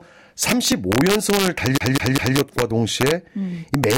35연승을 달리는 것과 동시에 음. 이 메이저